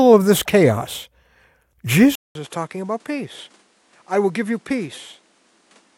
of this chaos, Jesus is talking about peace. I will give you peace,